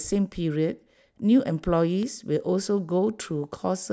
same period new employees will also go through courses